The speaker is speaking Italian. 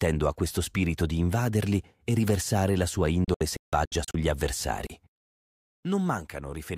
a questo spirito di invaderli e riversare la sua indole selvaggia sugli avversari. Non mancano